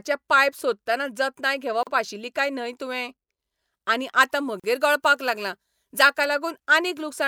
Pipe सोदतना जतनाय घेवप आशिल्ली काय न्हय तुवें? आनी आतां म्हगेर गळपाक लागलां, जाका लागून आनीक लुकसाण